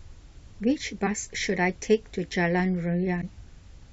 which bus should I take to Jalan Ria